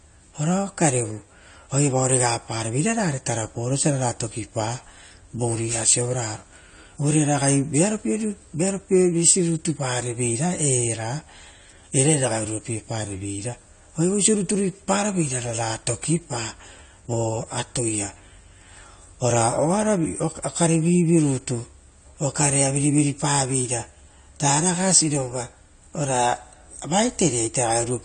ora okarevu oaia oregapara vera oiso ra ratokipa vo uruia sovaraia uvare ragai vearo pirutu pareveira, era ragai oruopie pareveira oaia oisio rutu ruipa para vera ra ratokipa vo atoia. Ora okaere rovaruto okarea ia virivioupaveira raragai sirova ova vaita ai terea ragai oruopie